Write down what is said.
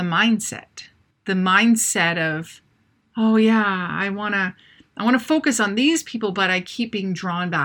mindset the mindset of oh yeah i want to i want to focus on these people but i keep being drawn